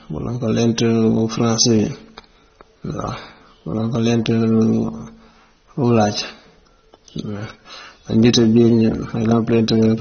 baloŋ kaleenţ ufëranse waw, baloŋ kaleenţ uláaţ. Njí ţí been njí mayëlan këleenţ